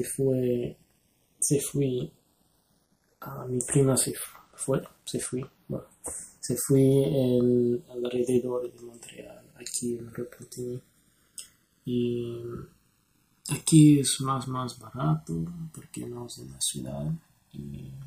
fue, se fui, a ah, mi prima se fue, se fui, bueno, se fui en, alrededor de Montreal, aquí en Repentigny. Y aquí es más, más barato porque no es en la ciudad. Y